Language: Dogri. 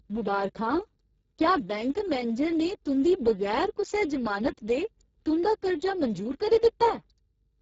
मबारखां! क्या बैंक मैनेजर ने तुं'दी बगैर कुसै जमानत दे तुं'दा कर्जा मंजूर करी दित्ता ऐ?